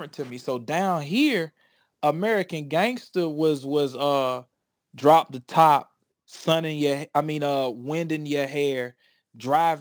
to me. So down here, American Gangster was was uh drop the top, sun in your I mean uh wind in your hair, driving